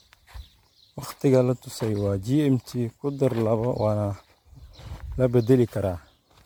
Wakhtiga la tusay waa GMT kudaar labaa waana la bedeli karaa.